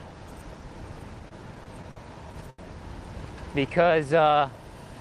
because uh,